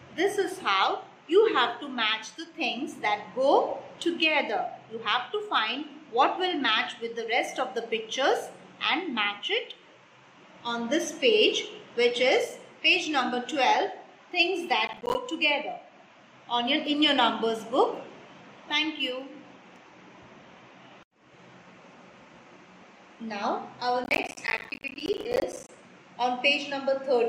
This is how you have to match the things that go together. You have to find what will match with the rest of the pictures and match it on this page which is page number 12 things that go together on your in your numbers book thank you now our next activity is on page number